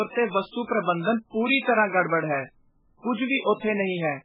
ਦੇ ਵਸਤੂ ਪ੍ਰਬੰਧਨ ਪੂਰੀ ਤਰ੍ਹਾਂ ਗੜਬੜ ਹੈ। ਕੁੱਝ ਵੀ ਉੱਥੇ ਨਹੀਂ ਹੈ